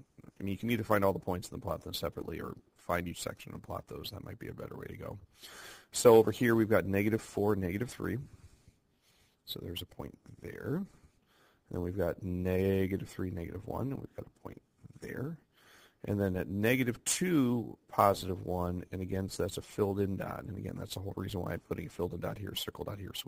I mean, you can either find all the points and then plot them separately or find each section and plot those. That might be a better way to go. So over here, we've got negative 4, negative 3. So there's a point there. And then we've got negative 3, negative 1, and we've got a point there. And then at negative 2, positive 1, and again, so that's a filled-in dot. And again, that's the whole reason why I'm putting a filled-in dot here, circle dot here, so